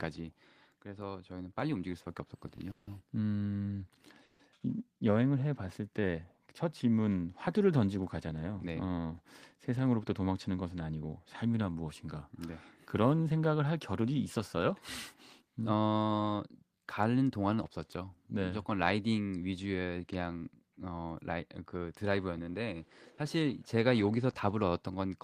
뭐 네. 그래서 저희는 빨리 움직일 수밖에 없었거든요. 음, 여행을 해봤을 때 첫 질문 화두를 던지고 가잖아요. 네. 어, 세상으로부터 도망치는 것은 아니고 삶이란 무엇인가 네. 그런 생각을 할 겨를이 있었어요. 음. 어, 가는 동안은 없었죠. 네. 무조건 라이딩 위주의 그냥 어, 라이, 그 드라이브였는데 사실 제가 여기서 답을 얻었던 건